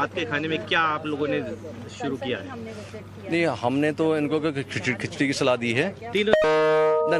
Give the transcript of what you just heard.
रात के खाने में क्या आप लोगों ने शुरू किया है नहीं हमने तो इनको खिचड़ी की सलाह दी है तीनों